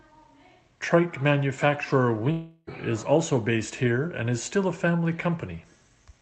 Trike manufacturer Winther is also based here, and is still a family company.